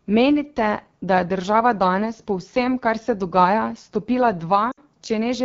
Menite, da je država danes, po vsem, kar se dogaja, stopila dva, če ne